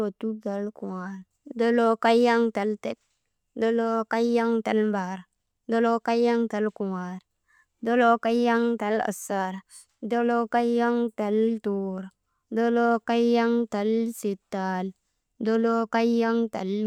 ottuk tal kuŋaal, doloo kayaŋ tal tek, doloo kayaŋ tal mbaar, doloo kayaŋ tal asaal, doloo kayaŋ tal tuur, doloo kayaŋ tal sittal, doloo kayaŋ tal